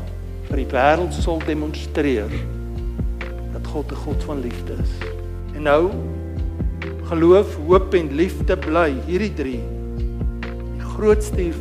vir die wêreld sal demonstreer dat God 'n God van liefde is. En nou geloof, hoop en liefde bly hierdie drie. Die grootste